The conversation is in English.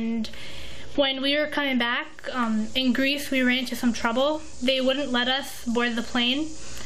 when we were coming back um, in Greece, we ran into some trouble. They wouldn't let us board the plane,